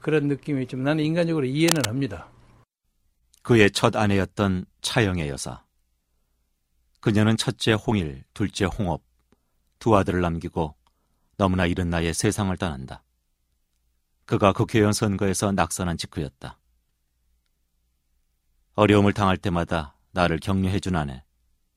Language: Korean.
그런 느낌이 있지만 나는 인간적으로 이해는 합니다. 그의 첫 아내였던 차영애 여사. 그녀는 첫째 홍일, 둘째 홍업, 두 아들을 남기고 너무나 이른 나이에 세상을 떠난다. 그가 국회의원 선거에서 낙선한 직후였다. 어려움을 당할 때마다 나를 격려해준 아내.